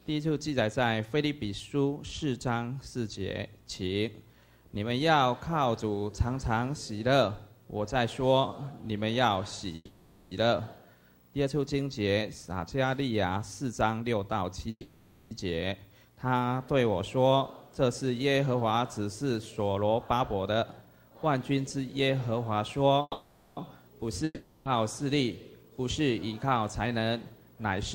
第一处记载在菲律比书四章四节起，你们要靠主常常喜乐。我在说，你们要喜乐。第二处经节撒迦利亚四章六到七节，他对我说：“这是耶和华指示所罗巴伯的，万军之耶和华说，不是靠势力，不是依靠才能，乃